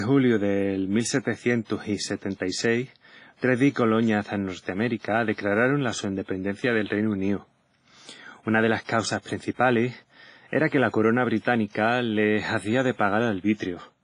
juliu del mil setecientus i setenta-i-seis, trezi coloñas de Nortiamérica decrararun la su endependencia del Reinu Uníu. Una delas causas prencipalis era que la Corona Británica les hazía de pagal albitrius,